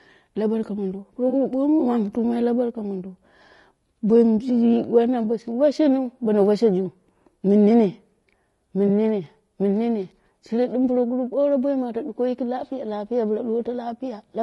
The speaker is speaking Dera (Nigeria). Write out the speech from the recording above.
la barka mondo, puroguru ɓomu wom am tumai la barka mondo bo shi washeneu, bono washejiu, min nene, min nene, min nene, shire ɗum puroguru ɓoro boi mi ate duko yiki lapiya lapiya bla duwoto lapoya, la